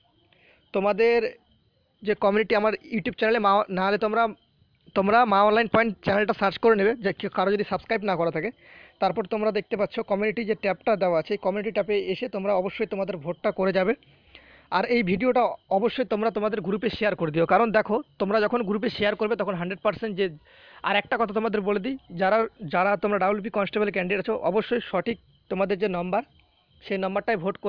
তোমাদের যে কমিউনিটি আমার ইউটিউব চ্যানেলে না হলে তোমরা তোমরা মা অনলাইন পয়েন্ট চ্যানেলটা সার্চ করে নেবে যে কারো যদি সাবস্ক্রাইব না করা থাকে তারপর তোমরা দেখতে পাচ্ছ কমিউনিটি যে ট্যাবটা দেওয়া আছে এই কমিউনিটি ট্যাপে এসে তোমরা অবশ্যই তোমাদের ভোটটা করে যাবে আর এই ভিডিওটা অবশ্যই তোমরা তোমাদের গ্রুপে শেয়ার করে দিও কারণ দেখো তোমরা যখন গ্রুপে শেয়ার করবে তখন হান্ড্রেড পার্সেন্ট যে আর একটা কথা তোমাদের বলে দিই যারা যারা তোমরা ডাব্লিউপি কনস্টেবল ক্যান্ডিডেট আছো অবশ্যই সঠিক তোমাদের যে নম্বর সেই নম্বরটাই ভোট